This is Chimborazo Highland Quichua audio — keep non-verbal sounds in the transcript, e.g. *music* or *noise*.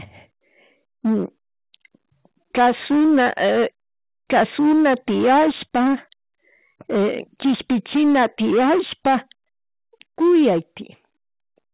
*noise* Kashuna, kashuna tiyashpa kishpichina tiyashpa kuyay tiyan